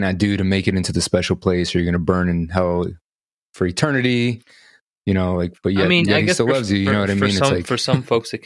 do to make it into the special place, or you're going to burn in hell for eternity. You know, like, but yeah, I mean, I guess still for, loves you. You for, know what I mean? Some, like, for some folks, it